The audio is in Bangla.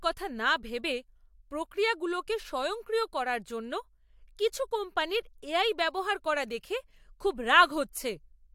কথা না ভেবে প্রক্রিয়াগুলোকে স্বয়ংক্রিয় করার জন্য কিছু কোম্পানির এআই ব্যবহার করা দেখে খুব রাগ হচ্ছে।